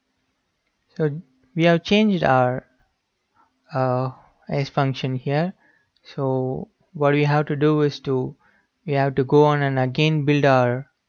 so we have changed our uh, s function here so what we have to do is to we have to go on and again build our